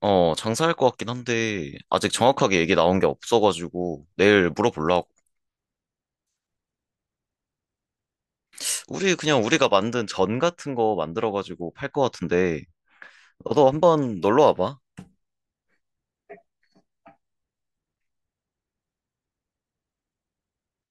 어, 장사할 것 같긴 한데, 아직 정확하게 얘기 나온 게 없어가지고, 내일 물어보려고. 우리, 그냥 우리가 만든 전 같은 거 만들어가지고 팔 것 같은데, 너도 한번 놀러 와봐.